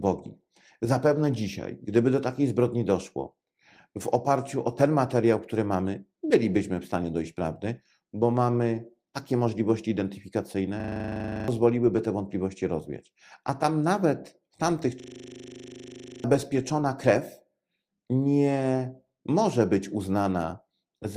ubogi. Zapewne dzisiaj, gdyby do takiej zbrodni doszło, w oparciu o ten materiał, który mamy, bylibyśmy w stanie dojść prawdy, bo mamy takie możliwości identyfikacyjne, pozwoliłyby te wątpliwości rozwiać. A tam nawet w tamtych zabezpieczona krew nie może być uznana za